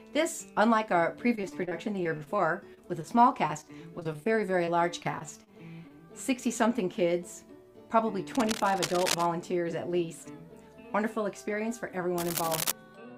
This, unlike our previous production the year before, with a small cast, was a very, very large cast. 60 something kids, probably 25 adult volunteers at least. Wonderful experience for everyone involved.